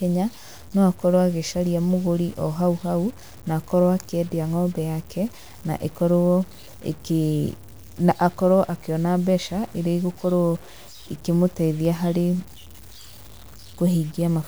naihenya, no akorwo agĩcaria mũgũri o hau hau na akorwo akĩendia ng'ombe yake, na ĩkorwo ĩkĩ na akorwo akĩona mbeca iria igũkorwo ikĩmũteithia harĩ kũhingia